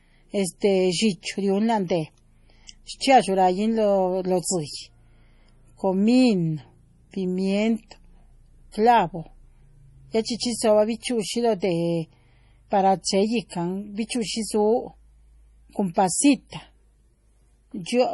dxíchyu ri´un la´nh deh shchxiadxú. ra´yin lóh dzíyih, comino pimienta clavo, ya chxíchxi dzo´ba bichxi´ushi lóh deh para che´he ican bichxi´ushisu cun pasita yioh